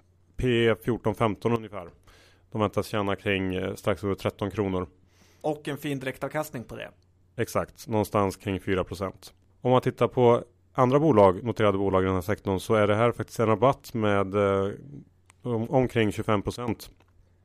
P14-15 ungefär. De väntas tjäna kring eh, strax över 13 kronor. Och en fin direktavkastning på det. Exakt, någonstans kring 4 procent. Om man tittar på andra bolag, noterade bolag i den här sektorn, så är det här faktiskt en rabatt med eh, om, omkring 25 procent.